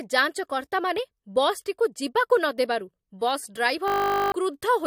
ଯାଞ୍ଚକର୍ତ୍ତାମାନେ ବସ୍‌ଟିକୁ ଯିବାକୁ ନଦେବାରୁ ବସ୍ ଡ୍ରାଇଭର୍ କ୍ରୁଦ୍ଧ